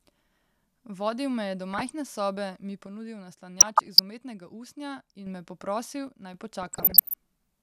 Vodil me je do majhne sobe, mi ponudil naslanjač iz umetnega usnja in me poprosil, naj počakam.